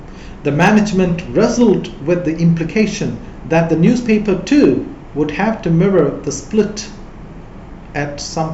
the management wrestled with the implication that the newspaper too would have to mirror the split at some